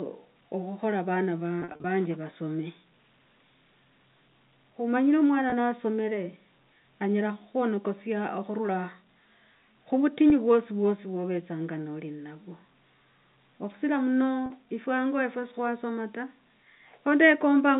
okhukhola van ava, banje vasome. Khumanyire mwana na asaomire anyela khukhuonakesia khurula khuvutinyu vwosi vwasi vwo ovetsanga noli navwa. Okhusira muno yifwe hanga wefwe sikhwasoma ta, kho ndekombanga